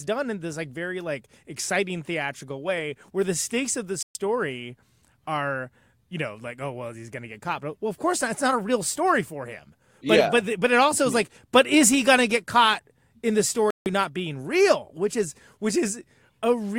done in this like very like exciting theatrical way where the stakes of the story are you know like oh well he's gonna get caught. But, well, of course that's not a real story for him. But yeah. but but it also is like but is he gonna get caught in the story not being real, which is which is a